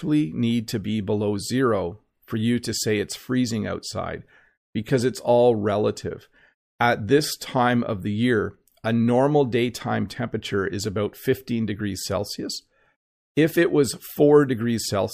need to be below zero for you to say it's freezing outside because it's all relative. At this time of the year, a normal daytime temperature is about 15 degrees Celsius. If it was 4 degrees Celsius